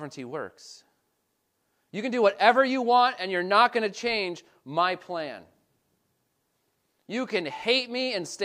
works. You can do whatever you want, and you're not going to change my plan. You can hate me and stand